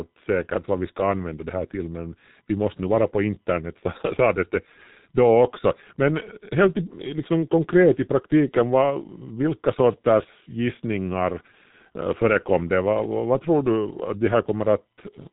säkert vad vi ska använda det här till men vi måste nu vara på internet sades det då också. Men helt liksom konkret i praktiken, vad, vilka sorters gissningar eh, förekom det? Vad, vad, vad tror du att, det här kommer att,